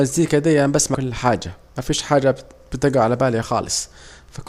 المزيكا دين بسمع كل حاجة، مفيش حاجة بتيجي على بالي فكله حلو